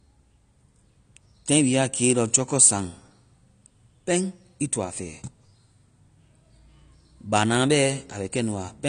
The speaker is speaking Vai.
Taŋi bi a ke lɔ, jɔkɔsaŋ pɛŋ ii to a fɛ. Banaa bɛ a bɛ kɛnu wa. Pɛŋ